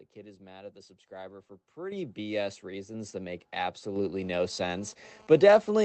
the kid is mad at the subscriber for pretty BS reasons that make absolutely no sense, but definitely if your